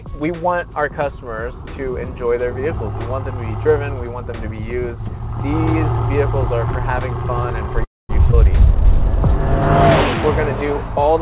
We want our customers to enjoy their vehicles. We want them to be driven, we want them to be used. These vehicles are for having fun and for utility. We're gonna do all the